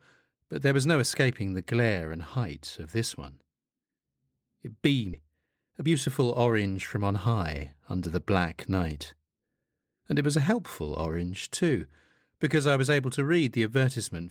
but there was no escaping the glare and height of this one. It beamed a beautiful orange from on high under the black night. And it was a helpful orange, too, because I was able to read the advertisement